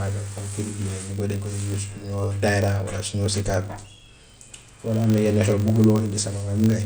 comme ñu bari dañ ko dee use su ñoo dahira walla su ñoo zikar, comme am na yenn xew bugguloo indi sabar waaye mun nga